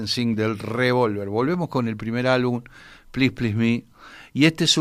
Sing del Revolver. Volvemos con el primer álbum, Please Please Me. Y este es